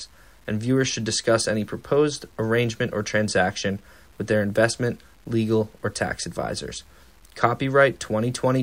and viewers should discuss any proposed arrangement or transaction with their investment, legal, or tax advisors. Copyright 2022